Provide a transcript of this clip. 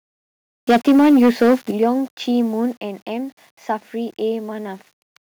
Yatiman Yusof Leong Chee Mun and M Saffri A Manaf